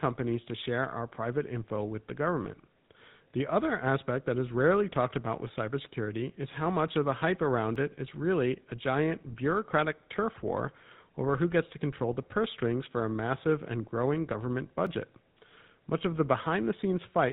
companies to share our private info with the government. The other aspect that is rarely talked about with cybersecurity is how much of the hype around it is really a giant bureaucratic turf war over who gets to control the purse strings for a massive and growing government budget. Much of the behind the scenes fight